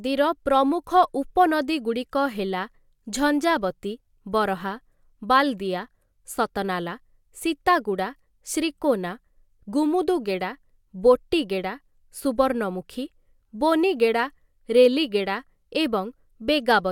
ନଦୀର ପ୍ରମୁଖ ଉପନଦୀଗୁଡ଼ିକ ହେଲା ଝଞ୍ଜାବତୀ, ବରହା, ବାଲ୍‌ଦିଆ, ସତନାଲା, ସୀତାଗୁଡ଼ା, ଶ୍ରୀକୋନା, ଗୁମୁଦୁଗେଡ଼ା, ବୋଟ୍ଟିଗେଡ଼ା, ସୁବର୍ଣ୍ଣମୁଖୀ, ବୋନିଗେଡ଼ା, ରେଲିଗେଡ଼ା ଏବଂ ବେଗାବତୀ